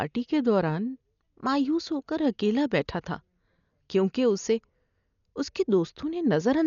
party کے دوران مایوس ہو کر اکیلا بیٹھا تھا کیونکہ اسے اس کے دوستوں نے نظر